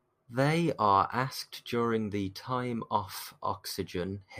They are asked during the time off oxygen